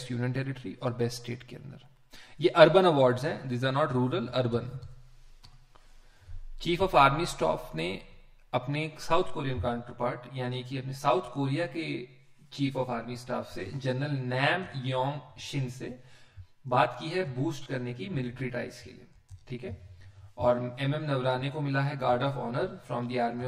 union territory और best state के अंदर ये अर्बन अवार्ड्स हैं these are not rural urban chief of army staff ने अपने साउथ कोरियन काउंटर पार्ट यानी कि अपने साउथ कोरिया के चीफ ऑफ आर्मी स्टाफ से जनरल नैम योंग शिन से बात की है बूस्ट करने की मिलिट्री टाइज के लिए ठीक है और एम एम नवराने को मिला है guard of honour from the army